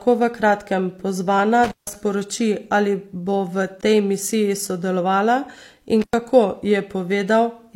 tako v kratkem pozvana, sporoči, ali bo v tej misiji sodelovala in kako, je povedal